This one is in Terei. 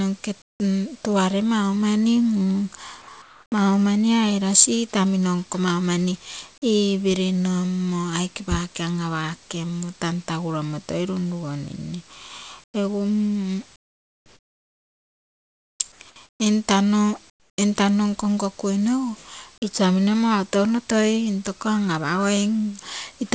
tuare maumani, mau mani airasi itamino nko mau mani ipirinon mo aike pake an-apagako kemmo tantagurommo toi runougonim egu entano, entano nkonkokui nogu itamino mau touno toi intoko an-apagoimi